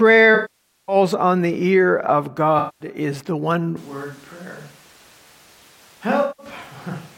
prayer falls on the ear of God is the one word prayer Help!